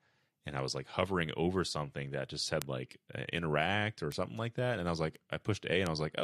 and I was like hovering over something that just said like uh, interact or something like that. And I was like, I pushed A and I was like,